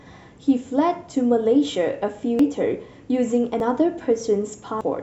he fled to Malaysia a few later using another person's passport